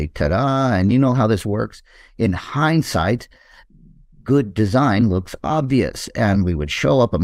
ta da, and you know how this works. In hindsight, good design looks obvious. And we would show up a